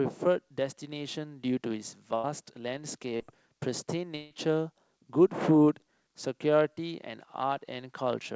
preferred destination due to its vast landscape pristine nature good food security and art and culture